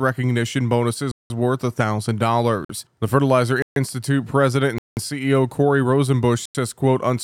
recognition bonuses worth $1,000. The Fertilizer Institute president and CEO Corey Rosenbusch says, quote,